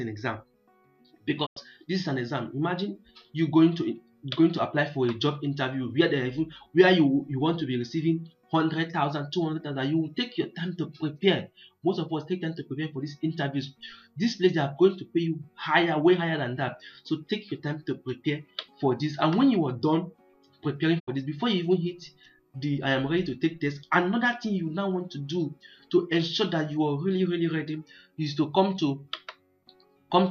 an exam because this is an exam imagine you going to going to apply for a job interview where they even where you you want to be receiving 100,000, 200,000. You take your time to prepare. Most of us take time to prepare for these interviews. These places are going to pay you higher, way higher than that. So take your time to prepare for this. And when you are done preparing for this, before you even hit the I am ready to take test, another thing you now want to do to ensure that you are really, really ready is to come to come